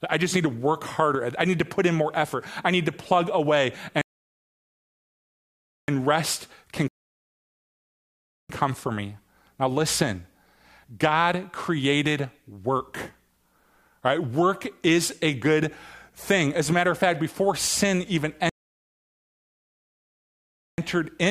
I just need to work harder. I need to put in more effort. I need to plug away, and rest can come for me. Now, listen God created work. Right? Work is a good thing. As a matter of fact, before sin even entered